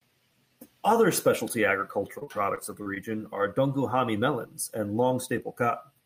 Other specialty agricultural products of the region are Donghu Hami melons and long-staple cotton.